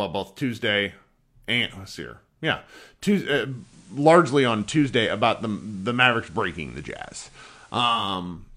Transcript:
well both Tuesday and let's see here yeah Tuesday. Uh, largely on Tuesday about the the Mavericks breaking the Jazz. Um,